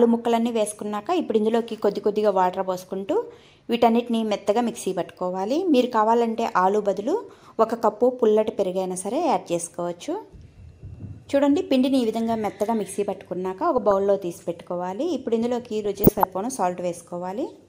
ముక్కలన్నీ వేసుకున్నాక ఇప్పుడు ఇందులోకి కొద్ది కొద్దిగా వాటర్ పోసుకుంటూ వీటన్నిటిని మెత్తగా మిక్సీ పట్టుకోవాలి మీరు కావాలంటే ఆలు బదులు ఒక కప్పు పుల్లటి పెరుగైనా సరే యాడ్ చేసుకోవచ్చు చూడండి పిండిని ఈ విధంగా మెత్తగా మిక్సీ పట్టుకున్నాక ఒక బౌల్లో తీసి పెట్టుకోవాలి ఇప్పుడు ఇందులోకి రుచి సరిపోను సాల్ట్ వేసుకోవాలి